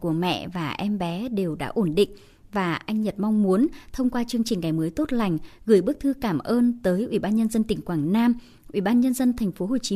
của mẹ và em bé đều đã ổn định và anh Nhật mong muốn thông qua chương trình Ngày mới tốt lành gửi bức thư cảm ơn tới Ủy ban nhân dân tỉnh Quảng Nam Ủy ban nhân dân thành phố Hồ Chí